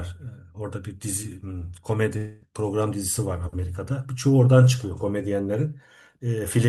var. Ee, Orada bir dizi, hmm, komedi program dizisi var Amerika'da. Birçoğu oradan çıkıyor komedyenlerin. Ee, film,